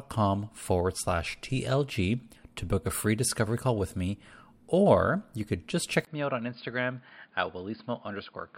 forward slash TLG to book a free discovery call with me, or you could just check me out on Instagram at Wellismo underscore